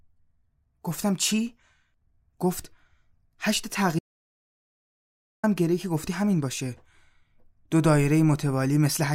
گفتم چی؟ گفت هشت تقیبی کنم گریه که گفتی همین باشه دو دایره متوالی مثل